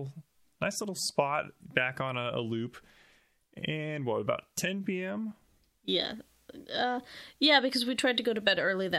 nice little spot back on a, a loop. And what about 10 p.m. Yeah. Uh, yeah, because we tried to go to bed early that